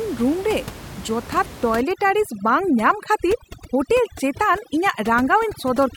ᱤᱧ ᱨᱩᱢ ᱨᱮ ᱡᱚᱛᱷᱟᱛ ᱴᱚᱭᱞᱮᱴᱟᱨᱤᱡ ᱵᱟᱝ ᱧᱟᱢ ᱠᱷᱟᱹᱛᱤᱨ ᱦᱳᱴᱮᱞ ᱪᱮᱛᱟᱱ ᱤᱧᱟᱹᱜ ᱨᱟᱸᱜᱟᱣ ᱤᱧ ᱥᱚᱫᱚᱨ